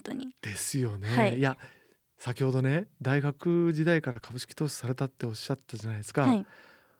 当に。ですよね。はい、いや先ほどね大学時代から株式投資されたっておっしゃったじゃないですか。はい